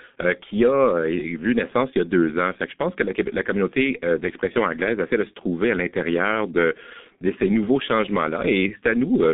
euh, qui a euh, vu naissance il y a deux ans. Fait que je pense que la, communauté d'expression anglaise essaie de se trouver à l'intérieur de, de ces nouveaux changements-là. Et c'est à nous